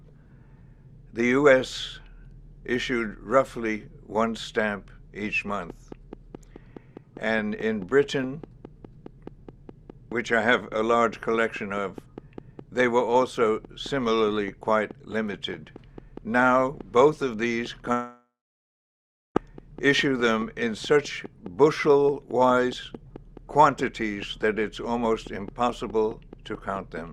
the U.S. issued roughly one stamp each month. And in Britain, which I have a large collection of, they were also similarly quite limited. Now, both of these issue them in such bushel wise quantities that it's almost impossible to count them.